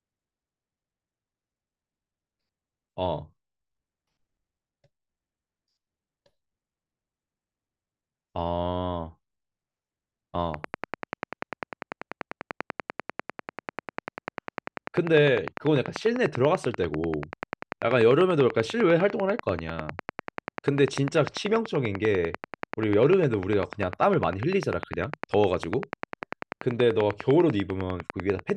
어. 어. 어. 근데 그건 약간 실내 들어갔을 때고 약간 여름에도 약간 실외 활동을 할 거 아니야. 근데 진짜 치명적인 게 우리 여름에도 우리가 그냥 땀을 많이 흘리잖아. 그냥 더워가지고. 근데 너가 겨울옷 입으면 그 위에다 패딩